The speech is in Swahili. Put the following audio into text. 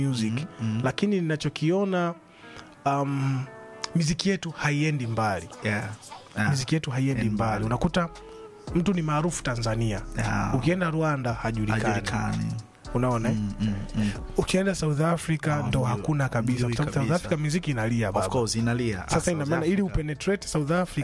music mm. lakini ninachokiona um, miziki yetu haiendi mbali yeah. yeah. miziki yetu haiendi mbali unakuta mtu ni maarufu Tanzania, yeah. Ukienda Rwanda hajulikani, hajulikani unaona eh? mm, mm, mm. ukienda south africa oh, ndo hakuna kabisa kwa sababu south africa muziki inalia sasa ah, ina ili upenetrate south africa